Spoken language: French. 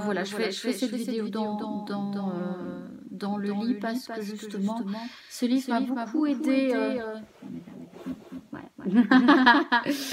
ben voilà, je fais, je fais, cette vidéo dans, dans, euh, dans, le lit parce que justement, ce livre m'a beaucoup aidé.